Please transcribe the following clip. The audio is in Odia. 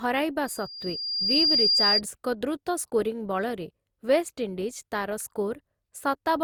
ହରାଇବା ସତ୍ତ୍ୱେ, ଭିଭ୍ ରିଚାର୍ଡ଼ସ୍‌ଙ୍କ ଦ୍ରୁତ ସ୍କୋରିଂ ବଳରେ ୱେଷ୍ଟଇଣ୍ଡିଜ୍ ତା'ର ସ୍କୋର୍‌ ସତାବନ